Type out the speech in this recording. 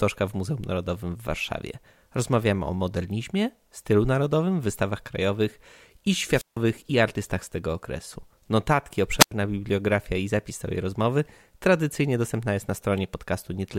kustoszka w Muzeum Narodowym w Warszawie. Rozmawiamy o modernizmie, stylu narodowym, wystawach krajowych i światowych, i artystach z tego okresu. Notatki, obszerna bibliografia i zapis całej rozmowy tradycyjnie dostępna jest na stronie podcastu